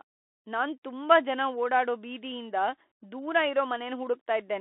"ನಾನ್ ತುಂಬಾ ಜನ ಓಡಾಡೋ ಬೀದಿಯಿಂದ್ ದೂರ ಇರೋ ಮನೆನ ಹುಡುಕ್ತಾ ಇದ್ದೇನೆ